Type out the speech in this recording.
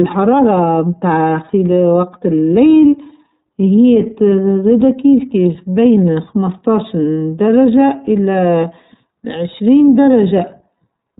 الحراره تاع خلال وقت الليل هى زاده كيف كيف بين خمستاش درجه إلى عشرين درجه